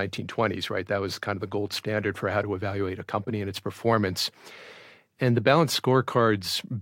1920s, right? That was kind of the gold standard for how to evaluate a company and its performance. And the balanced scorecard's